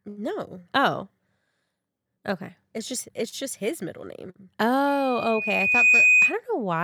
No. Oh. Okay. It's just it's just his middle name. Oh, okay. I thought for I don't know why